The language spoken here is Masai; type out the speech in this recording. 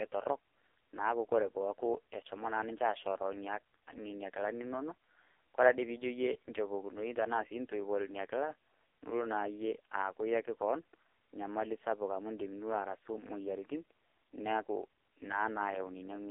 torok, naaku ore peaku eshomo naa ninche ashoroo nena kilani inono, kore ade ake yie tenijo inchopokinoi ana intoipore ina kila, nilo naake iyie aaku iyaki kewon enyamali sapuk amu ebaiki nilo arasu imoyiaritin, neaku naa naayau naa nena